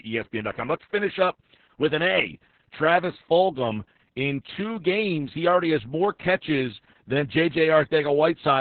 ESPN.com. Let's finish up with an A. Travis Fulgham, in two games, he already has more catches than J.J. Arcega Whiteside